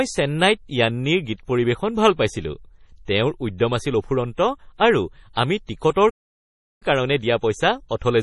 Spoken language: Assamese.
চেন্নাইত য়ান্নিৰ গীত পৰিৱেশন ভাল পাইছিলোঁ। তেওঁৰ উদ্যম আছিল অফুৰন্ত আৰু আমি টিকটৰ কাৰণে দিয়া পইচা অথলে